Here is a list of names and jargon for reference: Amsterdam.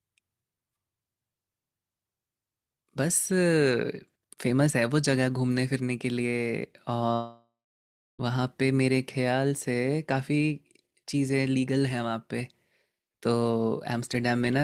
बस फेमस है वो जगह घूमने फिरने के लिए और वहाँ पे मेरे ख्याल से काफ़ी चीज़ें लीगल हैं वहाँ पे तो एम्स्टर्डम में ना